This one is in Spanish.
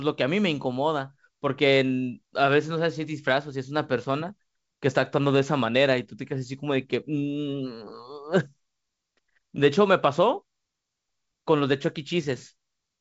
es lo que a mí me incomoda, porque en- a veces no sabes si es disfraz o si es una persona que está actuando de esa manera, y tú te quedas así como de que... mm. De hecho, me pasó. con los de Chucky Cheeses.